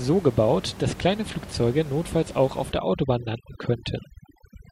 so gebaut, dass kleine Flugzeuge notfalls auch auf der Autobahn landen könnten.